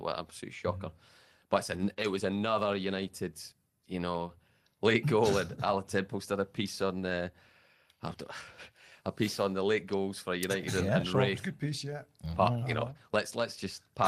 What absolute shocker. But it's an, it was another United, you know, late goal. And Alan Temple's done a piece on uh, a piece on the late goals for United yeah, and, Ray. Good piece, yeah. Mm-hmm. But mm-hmm. you know, let's let's just para,